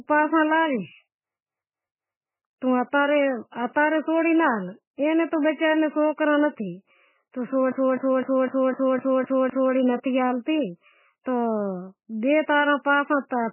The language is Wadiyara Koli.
پاسا آلیش، ای وچاری نی سوکرا نتھی تو سوڑی نتھی ہالتی تو بئے تاراں پاساں